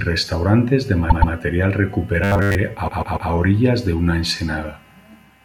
restaurantes de material recuperable a orillas de una ensenada.